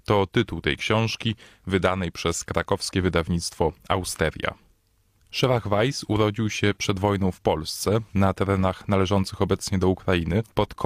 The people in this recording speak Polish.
To tytuł tej książki, wydanej przez krakowskie wydawnictwo Austeria. Szerach Weiss urodził się przed wojną w Polsce, na terenach należących obecnie do Ukrainy. Pod